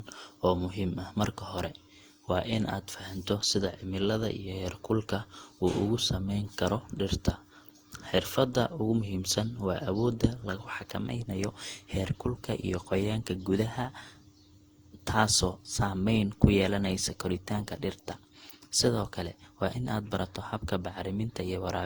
oo muhiim ah. Marka hore, waa in aad fahanto sida cimilada iyo heer kulka uu ugu saameyn karo dhirta. Xirfadda ugu muhiimsan waa awoodda lagu xakameynayo heerkulka iyo qoyaanka gudaha , taasoo saameyn ku yeelanaysa koritaanka dhirta. Sidoo kale, waa in aad barato habka bacriminta iyo